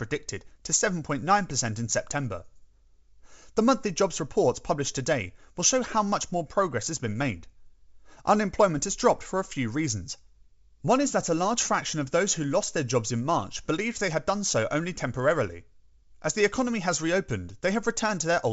predicted to 7.9% in September. The monthly jobs report published today will show how much more progress has been made. Unemployment has dropped for a few reasons. One is that a large fraction of those who lost their jobs in March believed they had done so only temporarily. As the economy has reopened, they have returned to their